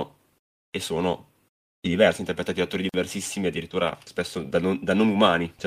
e sono diversi, interpretati da attori diversissimi, addirittura spesso da non, da non, umani, cioè